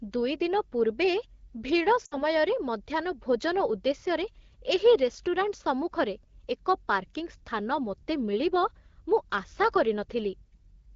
ଦୁଇ ଦିନ ପୂର୍ବେ, ଭିଡ଼ ସମୟରେ ମଧ୍ୟାହ୍ନ ଭୋଜନ ଉଦ୍ଦେଶ୍ୟରେ ଏହି ରେଷ୍ଟୁରାଣ୍ଟ୍ ସମ୍ମୁଖରେ ଏକ ପାର୍କିଂ ସ୍ଥାନ ମୋତେ ମିଳିବ, ମୁଁ ଆଶା କରି ନ ଥିଲି।